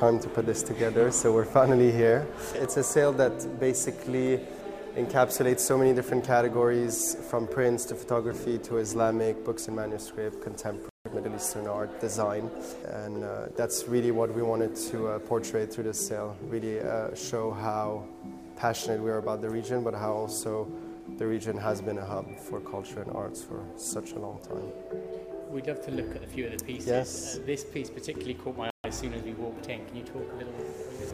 time to put this together, so we're finally here. It's a sale that basically encapsulates so many different categories from prints to photography to Islamic, books and manuscript, contemporary, Middle Eastern art, design. And uh, that's really what we wanted to uh, portray through this sale, really uh, show how passionate we are about the region, but how also the region has been a hub for culture and arts for such a long time we'd love to look at a few of the pieces. Yes. Uh, this piece particularly caught my as soon as we walked in. Can you talk a little